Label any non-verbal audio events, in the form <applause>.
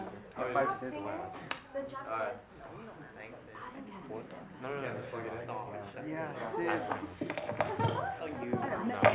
job. Good job, All right. Thanks, Sid. No, no, no, just plug it oh, yeah, Sid. <laughs> oh, you. No,